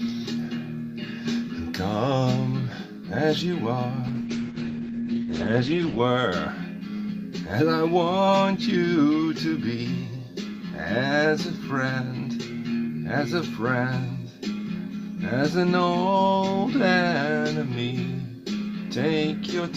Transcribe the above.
Come as you are, as you were, as I want you to be, as a friend, as a friend, as an old enemy. Take your